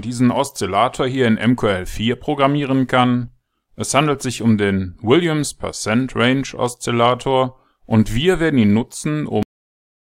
diesen Oszillator hier in MQL4 programmieren kann. Es handelt sich um den Williams Percent Range Oszillator und wir werden ihn nutzen, um